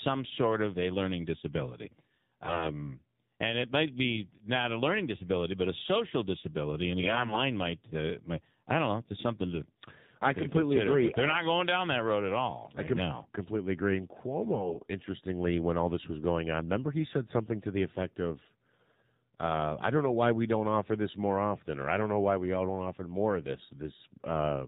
some sort of a learning disability. Um, and it might be not a learning disability, but a social disability, and the online might, uh, might I don't know, just something to. I to completely consider. agree. they're I, not going down that road at all right I now. Completely agree. And Cuomo, interestingly, when all this was going on, remember he said something to the effect of, uh, I don't know why we don't offer this more often, or I don't know why we all don't offer more of this. This uh,